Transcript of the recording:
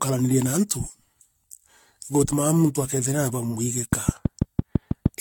Gukarariria na antu igutumaa muntu akethira aina baumwigika